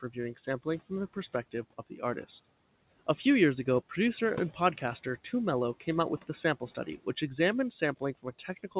for viewing sampling from the perspective of the artist. A few years ago, producer and podcaster Too Mellow came out with The Sample Study, which examined sampling from a technical